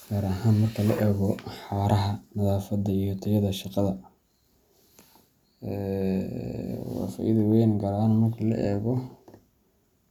gaar ahaan marka la eego xawaaraha, nadaafadda, iyo tayada